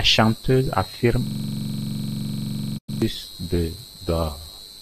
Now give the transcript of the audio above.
chanteuse affirme plus de d'or.